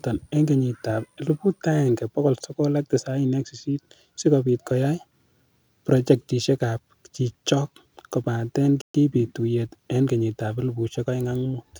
en kenyitab 1998 sikobiit koyai projectisiekab chichok kobaten kibit tuyet en kenyitab 2005.